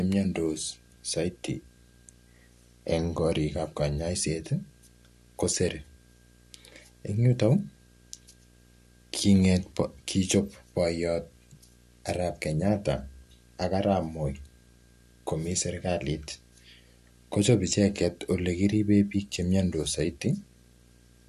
chemiondos soiti en korikab konyoiset kosere, en yutok konget kichobe boyot Arab Kenyatta ak arab Moi koimii serikalit kochome icheket olekiriben bik chmiondos